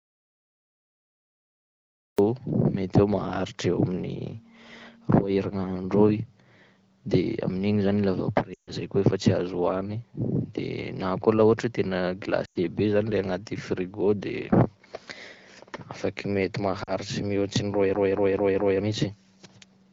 mety hoe maharitry eo amin'ny roa herignandro eo i, de amin'igny zany laha vao après an'izay koa efa tsy azo hohany de na koa laha ohatry hoe tena glacé be zany le agnaty frigo ao de afaky mety maharitsy mihoatsy ny roa mihitsy i.